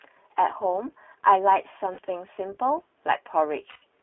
at home I like something simple like porridge